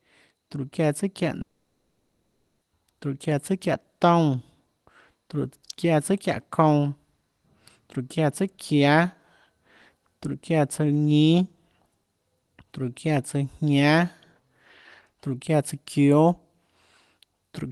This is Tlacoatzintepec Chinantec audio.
tróhå çiáã tsùâ çiáhå tróhå çiáã tsùâ çiáhå toúnâ. tróhå çiáã tsùâ çiáhå kounã. tróhå çiáã tsùâ çiáâ. tróhå çiáã tsùâ ñínâ. tróhå çiáã tsùâ jñánâ, tróhå çiáã tsùâ çióâ, tróhå